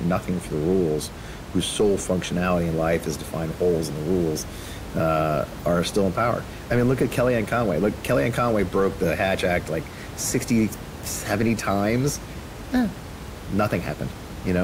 nothing for the rules whose sole functionality in life is to find holes in the rules uh, are still in power i mean look at kellyanne conway look kellyanne conway broke the hatch act like 60 70 times eh, nothing happened you